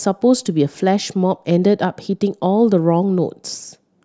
supposed to be a flash mob ended up hitting all the wrong notes